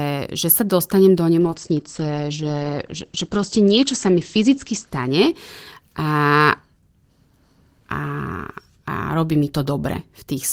že sa dostanem do nemocnice, že, že, že proste niečo sa mi fyzicky stane a, a, a robí mi to dobre v tých